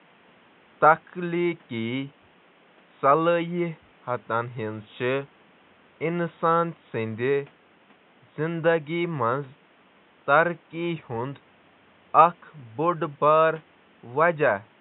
تخلیقی صلاحیتہٕ چِھ اسہٕ تبدیلین سۭتۍ مطابقت تھاونس ، مسائلن حل کرنس تہٕ نئۍ خیالات تیار کرنس منٛز مدد کرتھ انسٲنی ترقی منٛز